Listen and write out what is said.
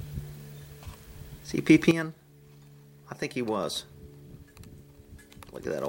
Is he peeing? I think he was. Look at that